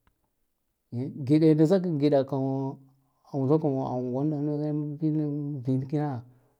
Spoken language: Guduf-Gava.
giɗa da a zikk giɗa kan vaka anguwanda ni vin vin kina